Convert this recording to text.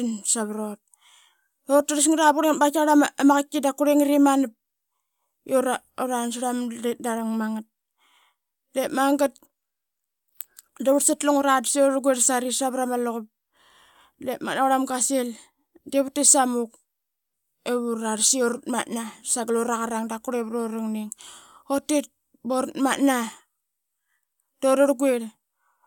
savrut. Utrlas ngara ba qaitkaqarl ama qaitki dap qurlingat imanap. I uran srl ama it dalang mangat be magat da vrlsat lungra da saqi ura rlquirl savra ma luqup. De magat dama ngrl mamga qa sil, divatit samu ip ura rlas i uratmatna sagal ura qarang dap kurlavat ura ngning. Utit buratmatna dura rlquirl,